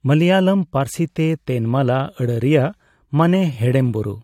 ᱢᱟᱞᱚᱭᱟᱞᱚᱢ ᱯᱟᱹᱨᱥᱤ ᱛᱮ 'ᱛᱮᱱᱢᱟᱞᱟ' ᱟᱹᱲᱟᱹ ᱨᱮᱭᱟᱜ ᱢᱟᱱᱮ ᱦᱮᱲᱮᱢ ᱵᱩᱨᱩ ᱾